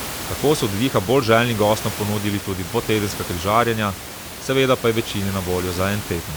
Tako so oddiha bolj željnim gostom ponudili tudi dvotedenska križarjenja, seveda pa je večini na voljo za en teden.